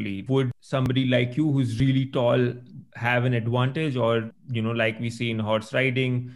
Would somebody like you, who's really tall, have an advantage, or you know, like we see in horse riding,